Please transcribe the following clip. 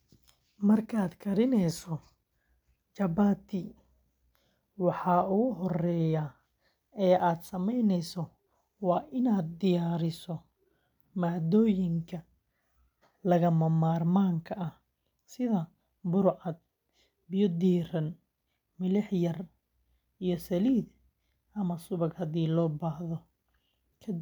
Markaad karinayso chapati, waxa ugu horreeya ee aad samaynayso waa inaad diyaariso maaddooyinka lagama maarmaanka ah sida bur cad, biyo diirran, milix yar, iyo saliid ama subag haddii loo baahdo, ka